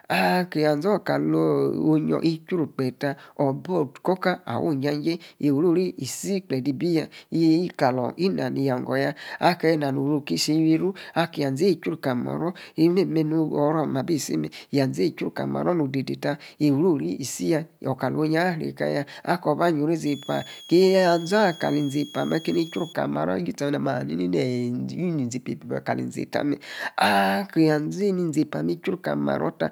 ahh kia. zor kalo-onyior. ichruu kpeta. obee-okorka awu. ija-jie orori-isi ikpede ibi. ya. ijiji kalor. ina-niyogor ya. ake na-no-mo-oro kie-si wi-oru. akia zee. ichruu kali-maro. memer no-oro-amer abi si-mer. yazeyi. ichruu. kali maro. yieku no-odede oro-ri isi-ya. orr kalo-onyior. arekeya akor-ba. onyio-ori zi epa. ya-za kali-ize-epa mer. keni chruu. kali maro-memer na-ma ahani-ni. neyie. ini-minzi epa-epa. kali. minzi. etta mer. ahh. kia. zee. enimer ize-epa. mer. ichruu kali maro ta